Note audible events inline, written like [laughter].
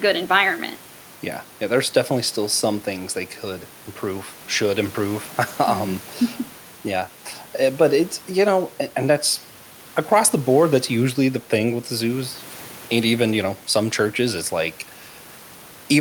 good environment. Yeah, yeah. There's definitely still some things they could improve, should improve. [laughs] Mm-hmm. um, yeah, eh, but it's you know, and that's across the board. That's usually the thing with the zoos, and even you know, some churches. It's like even